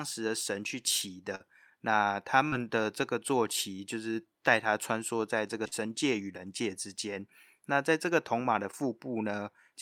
时的神去骑的，那他们的这个坐骑就是带他穿梭在这个神界与人界之间。那在这个铜马的腹部呢，其